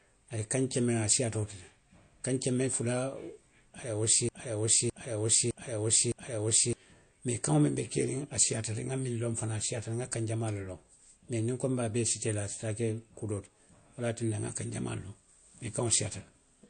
a ye kaŋ keme a siiyaata wo ti le; kaŋ keme fula ooo a ye wo sii Mee kaŋo miŋ be keeriŋ. A siiyaata le nŋa miŋ loŋ. Nŋa kaŋo miŋ fanaŋ loŋ a siiyaata le. Mee niŋ nko in be a bee sitee la a se taa ke kuu doo ti. Wo le ye a tinna na nŋa kaŋ jamaa loŋ. Mee kaŋo siiyaata le.